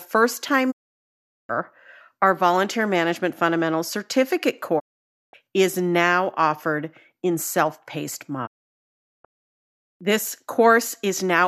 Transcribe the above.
first time ever, our Volunteer Management Fundamentals Certificate course is now offered in self paced This course is now